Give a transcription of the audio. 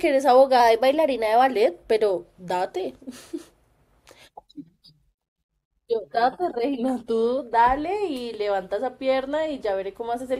qué eres abogada y bailarina de ballet, pero date. Yo, date, reina, tú dale y levanta esa pierna y ya veré cómo haces el